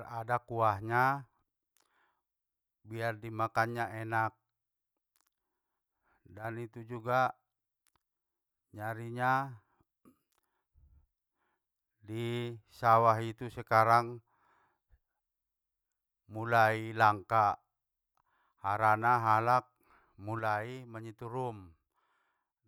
ada kuahnya biar dimakannya enak, dan itu juga nyarina di sawah itu sekarang, mulai langka, harana halak mulai manyiturum,